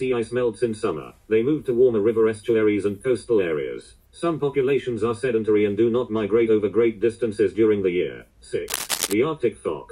sea ice melts in summer, they move to warmer river estuaries and coastal areas. Some populations are sedentary and do not migrate over great distances during the year. 6. The Arctic fox,